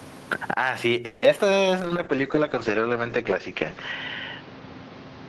Ah, sí, esta es una película considerablemente clásica.